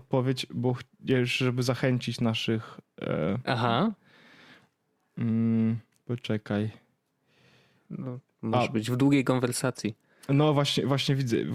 odpowiedź, bo żeby zachęcić naszych... E, aha. Yy, poczekaj. No, może być w długiej konwersacji. No właśnie, właśnie widzę,